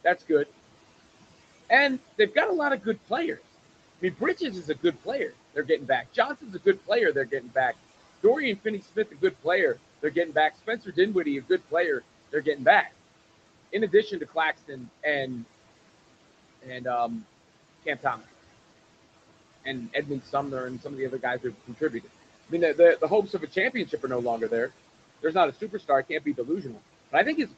That's good. And they've got a lot of good players. I mean, Bridges is a good player. They're getting back. Johnson's a good player. They're getting back. Dorian Finney Smith, a good player. They're getting back. Spencer Dinwiddie, a good player. They're getting back in addition to Claxton and and um, Cam Thomas and Edmund Sumner and some of the other guys who have contributed. I mean, the, the, the hopes of a championship are no longer there. There's not a superstar, can't be delusional. But I think it's a